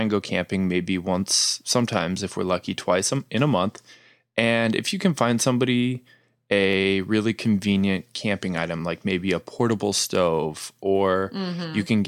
and go camping maybe once, sometimes if we're lucky, twice in a month. And if you can find somebody a really convenient camping item, like maybe a portable stove, or mm-hmm. you can